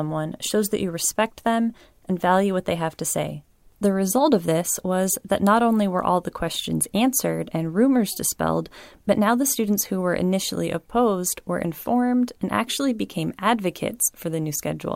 someone shows that you respect them and value what they have to say. The result of this was that not only were all the questions answered and rumors dispelled, but now the students who were initially opposed were informed and actually became advocates for the new schedule.